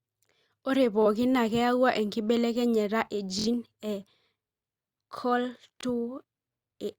ore pooki na keyawua enkibelekenyata e gene e COL2AI.